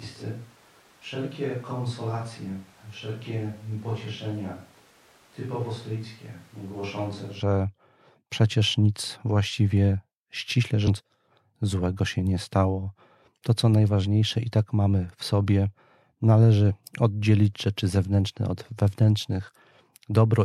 bliscy, wszelkie konsolacje, wszelkie pocieszenia typowo stoickie, głoszące, że przecież nic właściwie ściśle biorąc, złego się nie stało. To, co najważniejsze i tak mamy w sobie, należy oddzielić rzeczy zewnętrzne od wewnętrznych. Dobro